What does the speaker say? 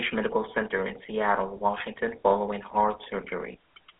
Medical Center in Seattle, Washington following heart surgery.